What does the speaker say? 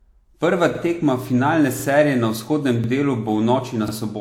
Prva tekma finalne serije na vzhodnem delu bo v noči na